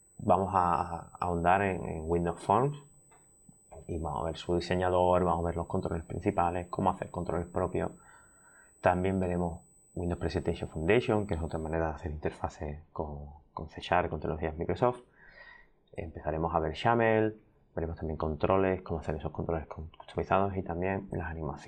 Vamos a, ahondar en, Windows Forms y vamos a ver su diseñador, vamos a ver los controles principales, cómo hacer controles propios. También veremos Windows Presentation Foundation, que es otra manera de hacer interfaces con, con C con tecnologías Microsoft. Empezaremos a ver XAML, Veremos también controles, cómo hacer esos controles customizados y también las animaciones